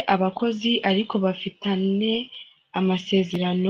abakozi ariko bafitane amasezerano